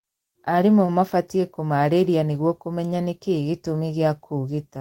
arimũ mabatie kũmarĩria nĩguo kũmenya nĩkĩĩ gĩtũmi gĩa kũũgita.